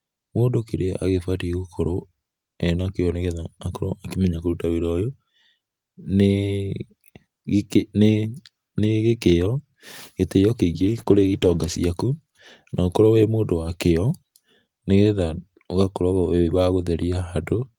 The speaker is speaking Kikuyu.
mũndũ kĩrĩa agĩbatiĩ gũkorwo enakĩo nĩgetha akorwo akĩmenya kũruta wĩra ũyũ, nĩĩ nĩ nĩ gĩkĩo, gĩtĩyo kĩingĩ kũrĩ itonga ciaku, na ũkorwo wĩ mũndũ wa kĩyo, nĩgetha ũgakoragwo wĩ wa gũtheria handũ